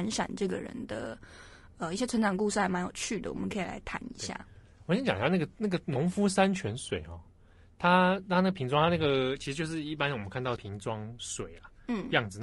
闪这个人的，呃，一些成长故事还蛮有趣的，我们可以来谈一下。我先讲一下那个那个农夫山泉水哦，它它那瓶装，它那个其实就是一般我们看到瓶装水啊，嗯，样子。